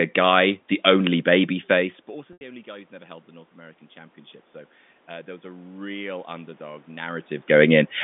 guy, the only baby face, but also the only guy who's never held the North American Championship. So uh, there was a real underdog narrative going in.